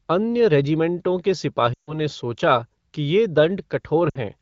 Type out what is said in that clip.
अन्य रेजीमेंटों के सिपाहियों ने सोचा कि ये दंड कठोर हैं।